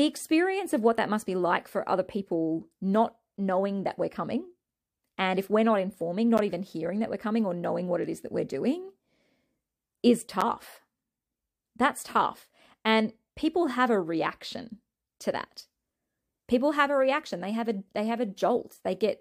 experience of what that must be like for other people not knowing that we're coming, and if we're not informing, not even hearing that we're coming or knowing what it is that we're doing, is tough. That's tough. And people have a reaction to that. People have a reaction. They have a they have a jolt. They get